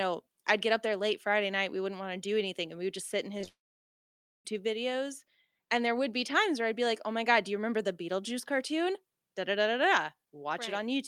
know, I'd get up there late Friday night. We wouldn't want to do anything. And we would just sit in his YouTube videos and there would be times where I'd be like, oh my God, do you remember the Beetlejuice cartoon? Da da da da da. Watch right. it on